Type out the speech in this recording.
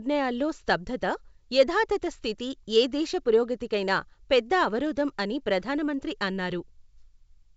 నిర్ణయాల్లో స్తబ్ధత, యథాతథ స్థితి ఏ దేశ పురోగతికైనా పెద్ద అవరోధం అని ప్రధానమంత్రి అన్నారు.